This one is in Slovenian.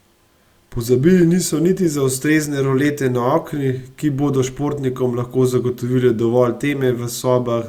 Pozabili niso niti za ustrezne rolete na oknih, ki bodo športnikom lahko zagotovile dovolj teme v sobah